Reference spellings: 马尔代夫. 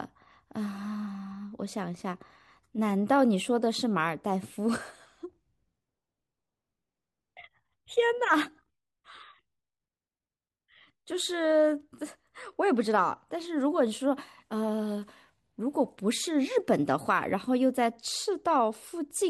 啊、我想一下，难道你说的是马尔代夫？就是 我也不知道，但是如果你说呃，如果不是日本的话，然后又在赤道附近，